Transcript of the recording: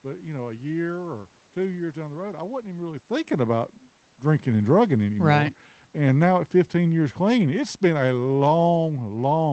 but you know, a year or two years down the road, I wasn't even really thinking about drinking and drugging anymore. Right. And now at 15 years clean, it's been a long, long